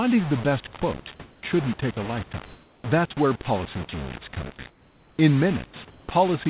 finding the best quote shouldn't take a lifetime. That's where Policygenius comes in. In minutes, Policygenius